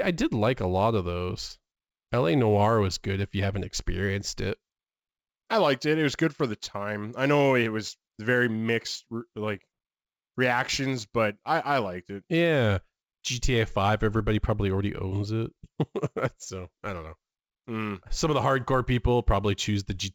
I did like a lot of those. LA Noire was good if you haven't experienced it. I liked it. It was good for the time. I know it was very mixed like reactions, but I I liked it. Yeah. GTA 5 everybody probably already owns it. so, I don't know. Mm. Some of the hardcore people probably choose the